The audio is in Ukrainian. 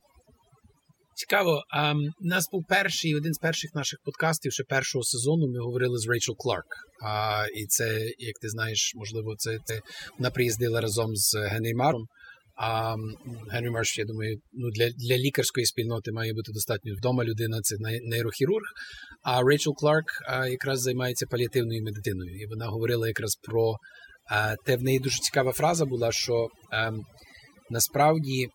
Цікаво. А, нас був перший один з перших наших подкастів ще першого сезону. Ми говорили з Рейчел Кларк. А, І це, як ти знаєш, можливо, це це вона приїздила разом з Генрі Маршем. А Генрі Марш, я думаю, ну для для лікарської спільноти має бути достатньо відома людина. Це нейрохірург. А Рейчел Кларк а, якраз займається паліативною медициною. І вона говорила якраз про а, те. В неї дуже цікава фраза була, що а, ем, насправді